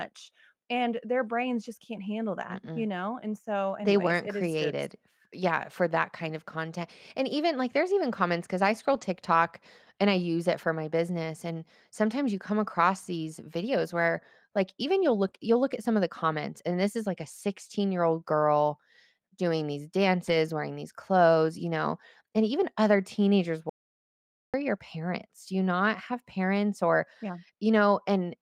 much and their brains just can't handle that, Mm-mm. you know? And so anyways, they weren't created. Just, yeah, for that kind of content. And even like there's even comments cuz I scroll TikTok and I use it for my business and sometimes you come across these videos where like even you'll look you'll look at some of the comments and this is like a 16-year-old girl doing these dances, wearing these clothes, you know. And even other teenagers will are your parents? Do you not have parents? Or, yeah. you know, and